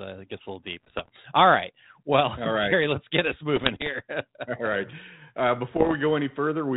uh, it gets a little deep. So, all right. Well, all right. Terry, let's get us moving here. all right. Uh, before we go any further, we